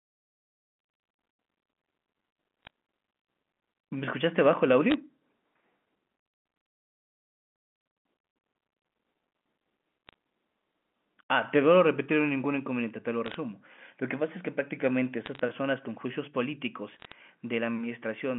¿Me escuchaste bajo el audio? Ah, te vuelvo a repetir en ningún inconveniente, te lo resumo. Lo que pasa es que prácticamente esas personas con juicios políticos de la administración